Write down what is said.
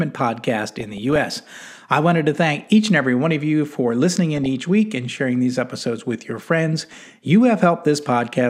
podcast in the US. I wanted to thank each and every one of you for listening in each week and sharing these episodes with your friends. You have helped this podcast